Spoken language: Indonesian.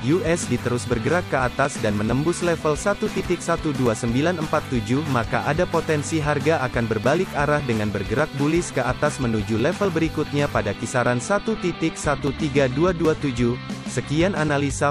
USD terus bergerak ke atas dan menembus level 1.12947 maka ada potensi harga akan berbalik arah dengan bergerak bullish ke atas menuju level berikutnya pada kisaran 1.13227. Sekian analisa